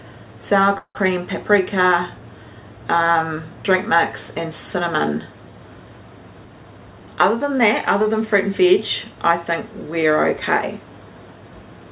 sour cream, paprika, um, drink mix and cinnamon. Other than that, other than fruit and veg, I think we're okay.